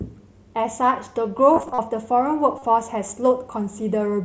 as such the growth of the foreign workforce has slowed considerably